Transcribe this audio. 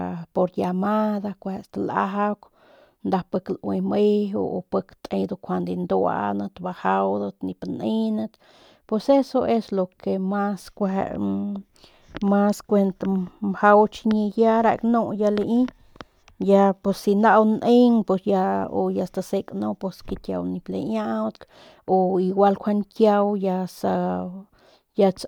por llamada ya kueje stauajaunbat pik laup meju u pik te ndu nkjuande nduaanat bajaudat nip nenat pues eso es lo que mas kueje mas mjau kuent chiñi ya dere ganu ya lai ya pus si ya nau neng ya statsjek no pues que kiau nip laiaautk o igual njuande kiau ya